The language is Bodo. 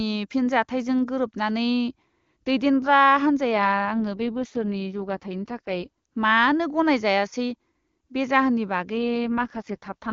फिनजाथायजों गोरोबनानै, दैदेनग्रा हान्जाया आंनो बे बोसोरनि जौगाथायनि थाखाय मानो गनायजायासे बे जाहोननि बागै माखासे थाबथानाय